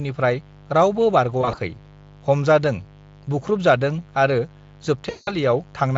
निफ्राय रावबो बारगवाखै हमजादों बुखुब जादों आरो जोब्थॆसालियाव